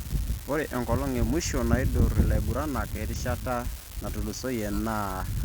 Ore enkolong emwisho naidur ilaiguranak erishata natulusoyie naa